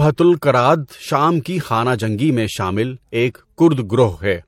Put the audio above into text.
جَبہَۃُ الاَکْراد شام کی خانہ جنگی میں شامل ایک کرد گروہ ہے۔